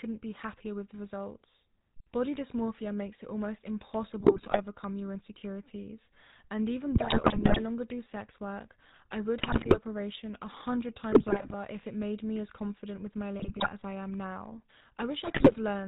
couldn't be happier with the results. Body dysmorphia makes it almost impossible to overcome your insecurities, and even though I no longer do sex work, I would have the operation a hundred times over if it made me as confident with my labia as I am now. I wish I could have learned